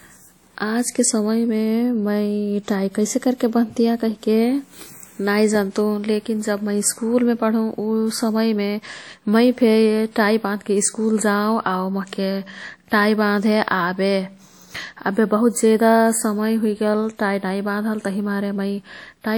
आजके समयमे मै टाई कैसेकर्के बंधतियाँ कैह्के नाई जन्तु। लेकिन् जब मै स्कुलमे पढुं ऊ समयमे मै फे टाई बाँधके स्कुल जाउँ। आऊ मोह्के टाई बाँधे आबे। अब्बे बहुत जेदा समय हुइगेल टाई नाई बाँधल। तभिमारे मैं टाई